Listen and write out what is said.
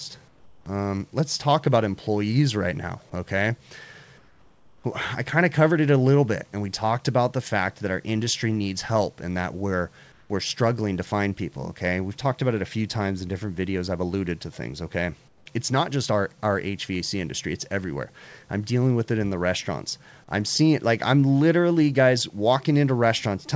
um, let's talk about employees right now okay i kind of covered it a little bit and we talked about the fact that our industry needs help and that we're we're struggling to find people, okay? We've talked about it a few times in different videos. I've alluded to things, okay? It's not just our, our HVAC industry, it's everywhere. I'm dealing with it in the restaurants. I'm seeing it, like, I'm literally, guys, walking into restaurants. Tell